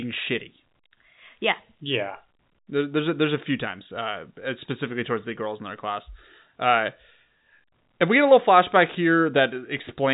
shitty. Yeah. Yeah. There, there's a, there's a few times, uh, specifically towards the girls in their class, uh, and we get a little flashback here that